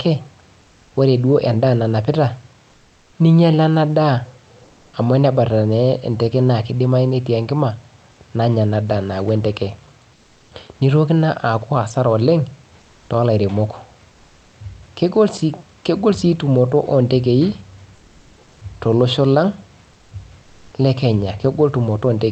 take, ore duo endaa nanapita ninyala ena daa amu enebatata naa enteke naa kidimayu netii enkima nanya endaa nayauwu enteke. Nitoki naa aaku hasara oleng toolairemok. Kegol sii tumoto oo ntekei tolosho lang le Kenya. Kegol tumoto oo ntekei,